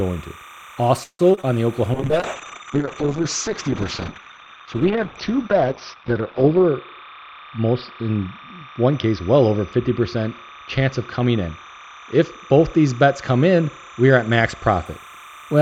going to. Also, on the Oklahoma bet, we are over 60%. So we have two bets that are over most, in one case, well over 50% chance of coming in. If both these bets come in, we are at max profit.